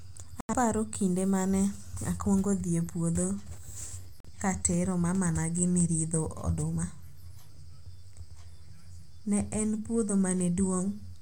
Aparo kinde mane akwongo dhi e puodho katero mama na gini ridho oduma. Ne en puodho mane duong'